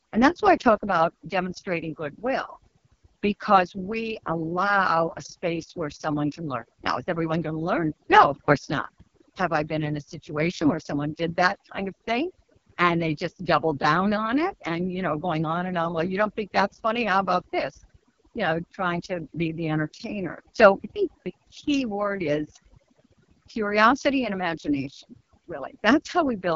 And that's why I talk about demonstrating goodwill because we allow a space where someone can learn. Now, is everyone going to learn? No, of course not. Have I been in a situation where someone did that kind of thing? And they just doubled down on it and, you know, going on and on. Well, you don't think that's funny? How about this? You know, trying to be the entertainer. So I think the key word is curiosity and imagination, really. That's how we build